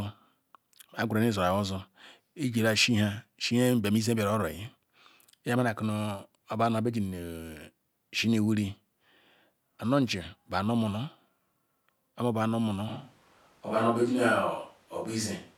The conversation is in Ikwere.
yah ozuuh ijila shi nha yeh embor mize biara oroi obaha njim ni eshini wusi anor nchi bu omor monoh obu amor neh ji neh akpu izeh